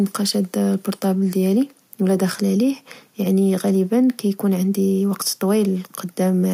كنبقى شادا فالبورتابل ديالي، أو داخلا ليه. يعني غالباً كيكون عندي وقت طويل قدام